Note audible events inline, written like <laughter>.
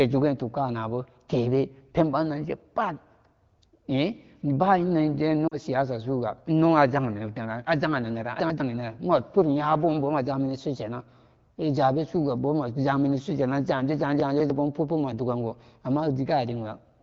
jugen tukkanana mateso penba nanje pat <hesitation> iba yinanni siyasasuga ino azaye nen neran ajayenen neran iwo purom nyabun bóóma saranisu gena ijabe suga buni ijamenesu gena igamenesu gena izaje izaje zaje bóón putput madugan go amma gadimga